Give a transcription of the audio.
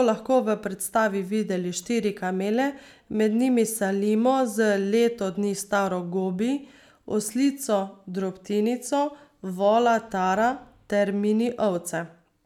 lahko v predstavi videli štiri kamele, med njimi Salimo z leto dni staro Gobi, oslico Drobtinico, vola Tara ter mini ovce.